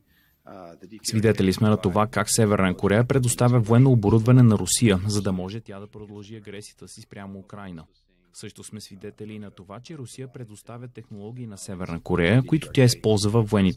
Свидетели сме на това как Северна Корея предоставя военно оборудване на Русия, за да може тя да продължи агресията си спрямо Украина. Също сме свидетели на това, че Русия предоставя технологии на Северна Корея, които тя използва в военните